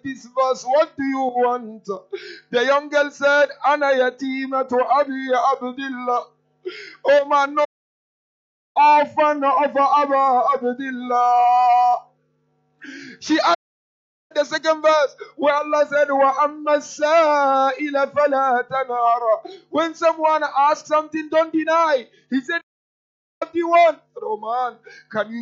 this verse. What do you want? The young girl said, Ana to Abi Abdullah. O oh, man, know orphan of Abba Abdullah. She asked the second verse? Where Allah said, فَلَا When someone asks something, don't deny. He said, what you want. O man, can you